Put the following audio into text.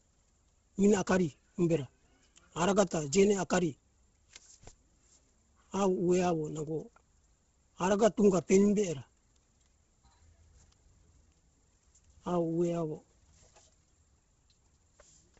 mine akari imbera aragata jine akari auwe awo nango araga tunga peimbe era auwe awo